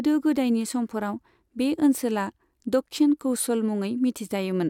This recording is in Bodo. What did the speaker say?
गोदो गोदायनि समफोराव बे ओनसोला दक्षिण कौसल मुङै मिथिजायोमोन।